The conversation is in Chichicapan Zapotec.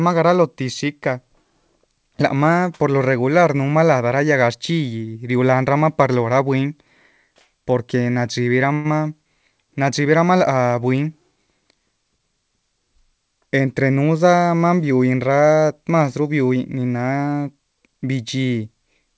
garalóho tih shícah, lac mah por lo regular núhumah la´dah rah yahgaxchihyi. riú láhanramah par loc rah bwín, porque nadxíbirahmah, nadxíbirahmah láhac bwín, entre núhudza máan biuyinrah másruh bihuyin nin náha bi´dxihi,